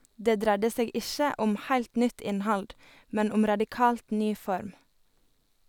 Det dreidde seg ikkje om heilt nytt innhald, men om radikalt ny form.